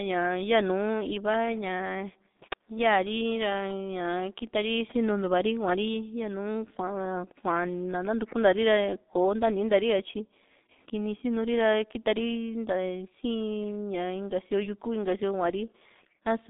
yanu iva yaa´ri ra ña kita ri sinuntuva ri kueri yanu kuana natukuna ri ra kò´o ntaninta ri tyi kini sinuri ra kita ri nta sii ña inka sio yuku ina sio kuari asu